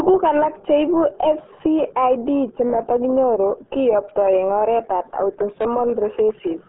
Tuguk alak cheibu SCID chemotokinyoru kiyoptoi en oret ab autosomal recessive